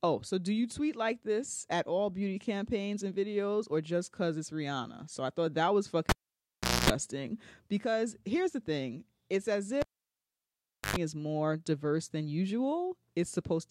oh, so do you tweet like this at all beauty campaigns and videos or just cause it's Rihanna? So I thought that was fucking disgusting. Because here's the thing it's as if is more diverse than usual, it's supposed